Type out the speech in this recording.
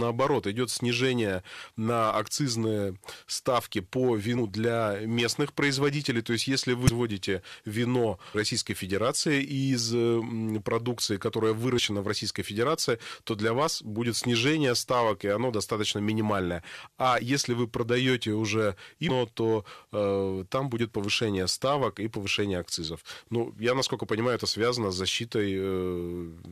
наоборот идет снижение на акцизные ставки по вину для местных производителей. То есть, если вы производите вино Российской Федерации из э, продукции, которая выращена в Российской Федерации, то для вас будет снижение ставок, и оно достаточно минимальное. А если вы продаете уже вино, то э, там будет повышение ставок и повышение акцизов. Ну, я, насколько понимаю, это связано с защитой э,